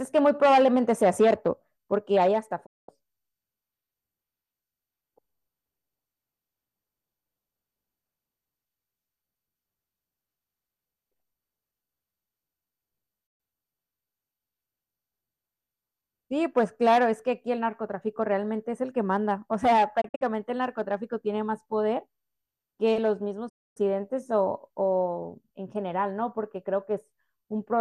es que muy probablemente sea cierto, porque hay hasta fotos. Sí, pues claro, es que aquí el narcotráfico realmente es el que manda. O sea, prácticamente el narcotráfico tiene más poder que los mismos presidentes o, o en general, ¿no? Porque creo que es un